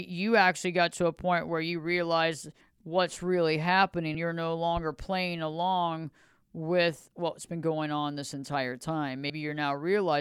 you actually got to a point where you realized what's really happening and you're no longer playing along with what's been going on this entire time. Maybe you're now realizing.